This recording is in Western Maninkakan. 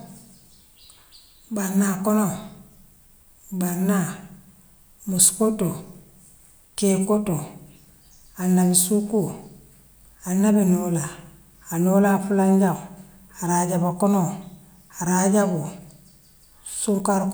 bannaa konoo bannaa muskotoo keekotoo anamsutoo al'labanoola anoola fulanjaŋoo araajaba konoo araajaboo sunkar